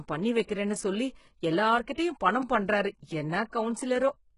பண்ணி வெக்கறேன்னு சொல்லி எல்லார்கிட்டயும் பணம் பண்ணுறார், என்ன கவுன்சிலரோ.